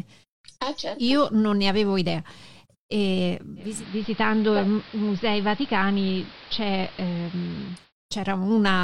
Ah, certo. Io non ne avevo idea e visitando i musei vaticani ehm, c'era una,